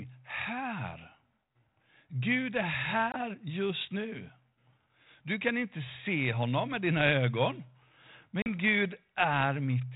här. Gud är här just nu. Du kan inte se honom med dina ögon, men Gud är mitt